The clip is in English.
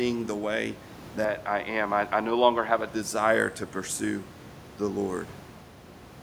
being the way that I am. I, I no longer have a desire to pursue the Lord.